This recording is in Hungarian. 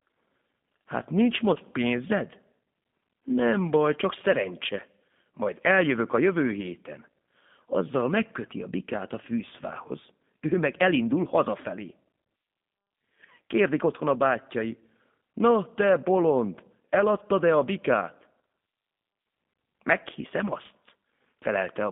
Hát nincs most pénzed? Nem baj, csak szerencse. Majd eljövök a jövő héten. Azzal megköti a bikát a fűszvához. Ő meg elindul hazafelé. Kérdik otthon a bátyjai. Na, te bolond, eladtad-e a bikát? Meghiszem azt, felelte a